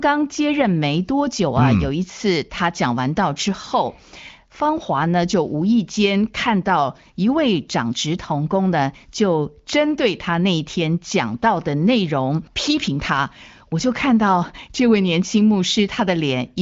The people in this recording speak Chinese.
刚接任没多久啊，有一次他讲完道之后。芳华呢，就无意间看到一位长职童工呢，就针对他那一天讲到的内容批评他，我就看到这位年轻牧师，他的脸一